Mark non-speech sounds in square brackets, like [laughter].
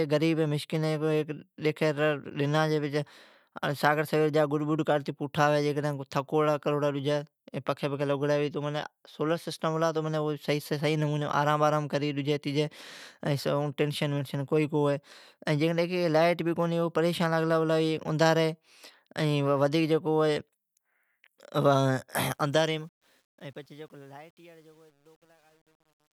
سولر سسٹم ہے۔ ائین ساکڑی سویر گڈ کاڈھتی پوٹھا آوی تھکوڑا کروڑا ھوی پچھی صحیح نمونی آرام کریی اوم ٹینشن کوئی کونی ہے۔ لائیٹ بھی کونی ہے او پریشان لاگلا پلا ہے ھیک [hesitation] اندھاری ودھیک جکو اندھاریم۔ لائیٹ جکو ڈو کلاک آوی ڈو کلاک